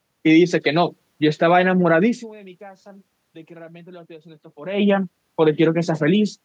Y dice que no yo estaba enamoradísimo de mi casa, de que realmente lo estoy haciendo esto por ella, porque quiero que sea feliz,